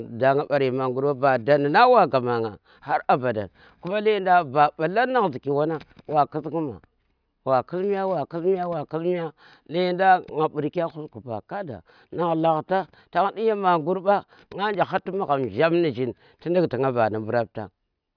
da nga ɓur yamangur mba ba dandi nang wa gaman nga har abada kuma lendang ba mbalanang ziki nan wa khus mya, wa khus mya, wa hus mya, lendang nga burkye husku mba kada nang lakta tan ndi yema ngur mba nga nje harti magham jham nijin ti ndukti nga ba nu mbu raptan